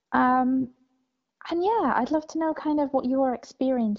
Um, and yeah, I'd love to know kind of what your experience